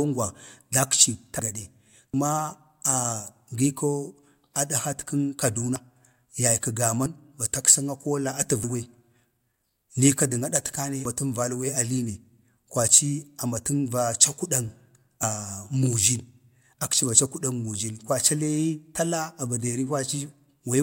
dakci tala gade, kəma gii ko adhat kən kaduna, yaykə gaman ataksag akoola atə valwe, niika dən adatkane amatən valwe aleene. kwaci amatən. vaa cakudan mujin, akci va cakudan mujin, alee yi kwaci a baderi tala wa yi